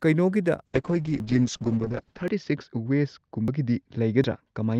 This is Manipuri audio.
ꯀꯩꯅꯣꯒꯤꯗ ꯑꯩꯈꯣꯏꯒꯤ ꯖꯤꯟꯁꯒꯨꯝꯕꯗ ꯊꯥꯔꯇꯤ ꯁꯤꯛꯁ ꯋꯦꯁꯀꯨꯝꯕꯒꯤꯗꯤ ꯂꯩꯒꯗ꯭ꯔ ꯀꯃꯥꯏ